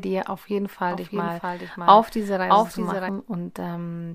dir auf jeden Fall, dich mal auf diese Reise zu machen und ähm,